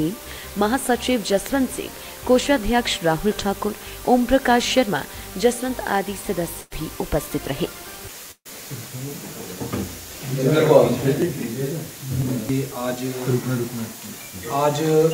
सुनील महासचिव जसवंत सिंह कोषाध्यक्ष राहुल ठाकुर ओम प्रकाश शर्मा जसवंत आदि सदस्य भी उपस्थित रहे ये आज रुकना रुकना आज